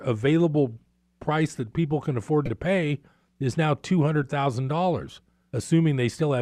available price that people can afford to pay is now $200,000, assuming they still have